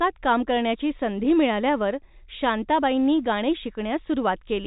काम करण्याची संधी मिळाल्यावर शांताबाईनी गाणे शिकण्यास सुरुवात केली.